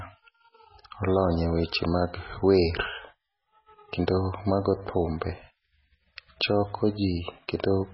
maolony e weche mag wer kendo mago thimbe chioko jii kendo